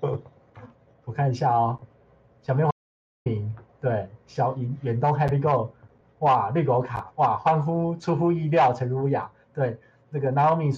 我看一下哦，小明华名，对，小银远东 HappyGo，哇，绿狗卡，哇，欢呼出乎意料，陈如雅，对。这个 Naomi